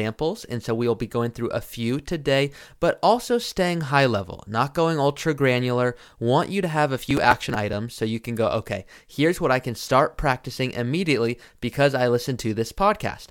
examples, and so we will be going through a few today, but also staying high level, not going ultra granular. Want you to have a few action items so you can go, okay, here's what I can start practicing immediately because I listened to this podcast.